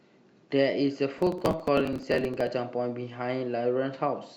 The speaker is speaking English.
There IS A Food Court Selling Kacang Pool behind Laurance's House